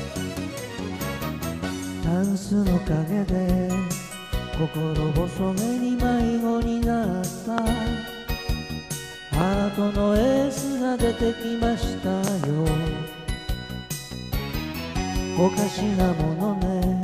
タンスの陰で心細めに迷子になったハートのエースが出てきましたよおかしなものね